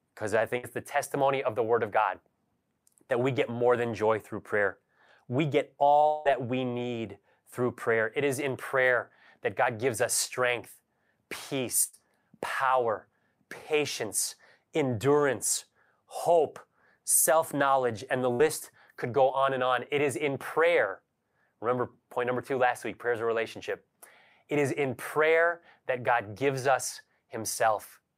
because I think it's the testimony of the word of God, that we get more than joy through prayer. We get all that we need through prayer. It is in prayer that God gives us strength, peace, power, patience, endurance, hope, self knowledge, and the list could go on and on. It is in prayer. Remember point number two last week prayer is a relationship. It is in prayer that God gives us Himself.